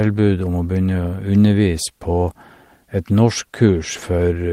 tilbud om å begynne å undervise på et norskkurs for